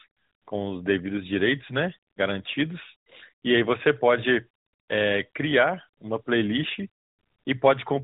com os devidos direitos, né? Garantidos. E aí você pode é, criar uma playlist e pode